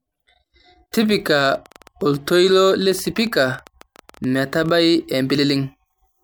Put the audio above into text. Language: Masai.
tipika oltoilo lesipika metabai empililing'